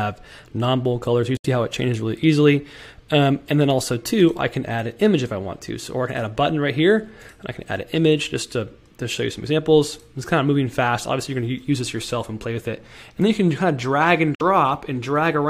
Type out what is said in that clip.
have non-bold colors. You see how it changes really easily. Um, and then also too, I can add an image if I want to. So or I can add a button right here, and I can add an image just to, to show you some examples. It's kind of moving fast. Obviously, you're going to use this yourself and play with it. And then you can kind of drag and drop and drag